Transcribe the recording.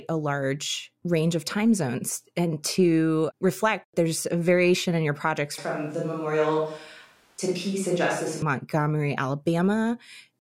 a large range of time zones. And to reflect, there's a variation in your projects from the Memorial to Peace and Justice in Montgomery, Alabama,